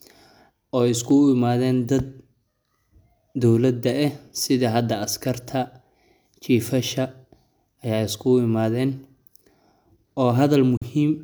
ooy iskgu imadeen dad dowlada eh sidi hada askarta ,chiefasha ayaa iskugu imadeen ,oo hadal muhiim